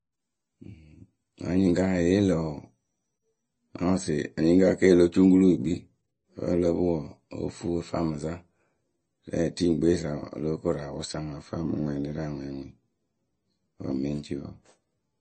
mɨŋ anyɩŋkaayǝ ya ye yee lǝ̈ wǝǝ, ŋ́ na wɔsɩ anyɩŋkaayǝ ke lo cuŋkuluwǝ wɨ kpii wǝ́ ǝ lǝ pɨ wǝǝ o fuu ǝ fɨ a mɨ zaŋ. Rɛɛ tiŋgbeyǝ sa wǝǝ o lóo koru a wasa ŋwɨ ǝ fɨ a mɨ ŋwɛnɩ rɨ aŋwɛŋuŋyǝ wǝǝ mee ŋ́ cii wǝǝ.